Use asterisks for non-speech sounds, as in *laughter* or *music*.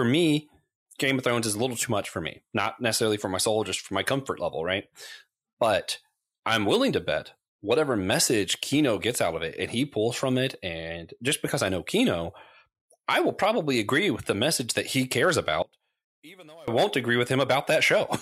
me Game of Thrones is a little too much for me. Not necessarily for my soul, just for my comfort level, right? But I'm willing to bet whatever message Kino gets out of it and he pulls from it. And just because I know Kino, I will probably agree with the message that he cares about, even though I won't agree with him about that show. *laughs*